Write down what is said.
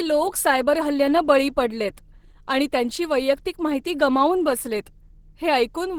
लोक सायबर हल्ल्यांना बळी पडलेत आणि त्यांची वैयक्तिक माहिती गमावून बसलेत हे ऐकून